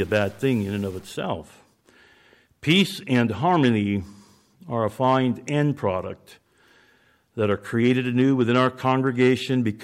a bad thing in and of itself. Peace and harmony are a fine end product that are created anew within our congregation